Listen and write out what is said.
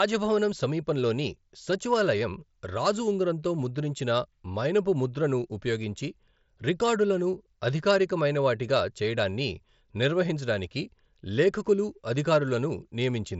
రాజభవనం సమీపంలోని సచివాలయం రాజు ఉంగరంతో ముద్రించిన మైనపు ముద్రను ఉపయోగించి రికార్డులను అధికారికమైనవాటిగా చేయడాన్ని నిర్వహించడానికి లేఖకులు, అధికారులను నియమించింది.